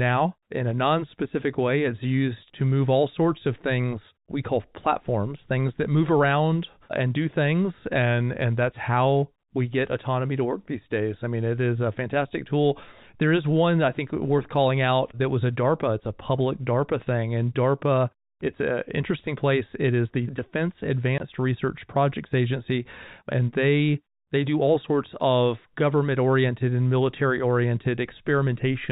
now in a non specific way. It's used to move all sorts of things we call platforms, things that move around and do things. And, and that's how we get autonomy to work these days. I mean, it is a fantastic tool. There is one I think worth calling out that was a DARPA. It's a public DARPA thing, and DARPA. It's an interesting place. It is the Defense Advanced Research Projects Agency, and they they do all sorts of government oriented and military oriented experimentation